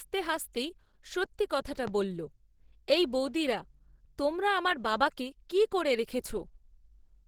হাসতে হাসতেই সত্যি কথাটা বলল, এই বৌদিরা, তোমরা আমার বাবাকে কী করে রেখেছ?